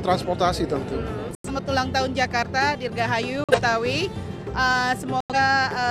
transportasi tentu. Hmm. Selamat ulang tahun Jakarta, Dirgahayu, Betawi. Uh, semoga uh,